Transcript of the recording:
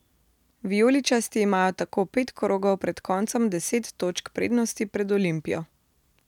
Vijoličasti imajo tako pet krogov pred koncem deset točk prednosti pred Olimpijo.